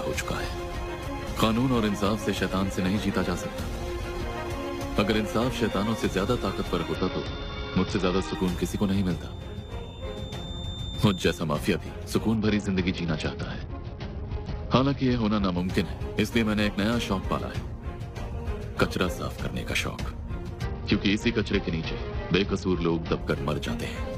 हो चुका है कानून और इंसाफ से शैतान से नहीं जीता जा सकता अगर इंसाफ शैतानों से ज्यादा ताकतवर होता तो मुझसे ज्यादा सुकून किसी को नहीं मिलता मुझ जैसा माफिया भी सुकून भरी जिंदगी जीना चाहता है हालांकि यह होना नामुमकिन है इसलिए मैंने एक नया शौक पाला है कचरा साफ करने का शौक क्योंकि इसी कचरे के नीचे बेकसूर लोग दबकर मर जाते हैं